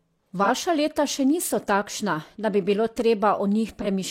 Vaša leta še niso takšna, da bi bilo treba o njih